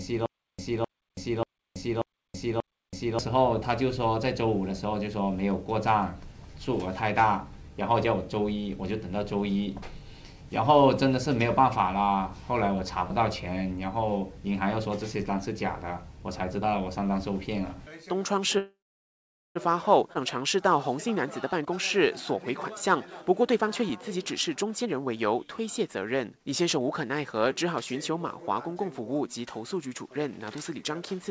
时候他就说，在周五的时候就说没有过账，数额太大，然后叫我周一，我就等到周一。然后真的是没有办法啦。后来我查不到钱，然后银行又说这些单是假的，我才知道我上当受骗了。东窗事发后，生尝试到红姓男子的办公室索回款项，不过对方却以自己只是中间人为由推卸责任。李先生无可奈何，只好寻求马华公共服务及投诉局主任拿督斯里张天赐